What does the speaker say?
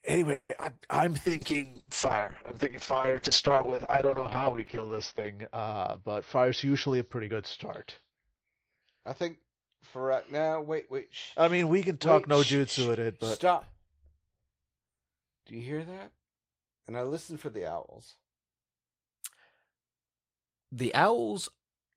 anyway, I, am thinking fire. I'm thinking fire to start with. I don't know how we kill this thing, uh, but fire's usually a pretty good start. I think for right now, wait, wait. Sh- I mean, we can talk wait, no jutsu sh- at it, but stop. Do you hear that? And I listen for the owls. The owls.